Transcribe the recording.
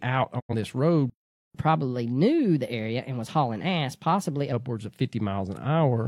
out on this road probably knew the area and was hauling ass, possibly upwards of 50 miles an hour